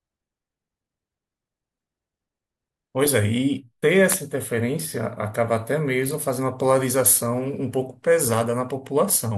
Pois é, e ter essa interferência acaba até mesmo fazendo uma polarização um pouco pesada na população,